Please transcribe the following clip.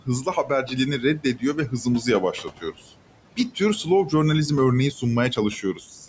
hızlı haberciliğini reddediyor ve hızımızı yavaşlatıyoruz. Bir tür slow journalism örneği sunmaya çalışıyoruz size.